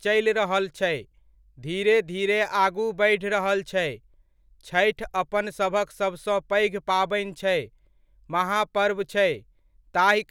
चलि रहल छै, धीरे धीरे आगू बढ़ि रहल छै, छठि अपनसभक सभसँ पैघ पाबनि छै, महापर्व छै, ताहि